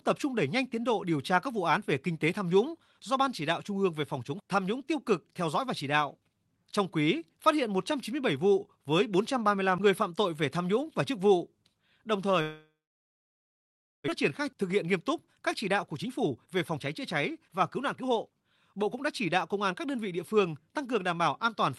tập trung đẩy nhanh tiến độ điều tra các vụ án về kinh tế tham nhũng do Ban chỉ đạo Trung ương về phòng chống tham nhũng tiêu cực theo dõi và chỉ đạo. Trong quý, phát hiện 197 vụ với 435 người phạm tội về tham nhũng và chức vụ. Đồng thời, đã triển khai thực hiện nghiêm túc các chỉ đạo của chính phủ về phòng cháy chữa cháy và cứu nạn cứu hộ, Bộ cũng đã chỉ đạo công an các đơn vị địa phương tăng cường đảm bảo an toàn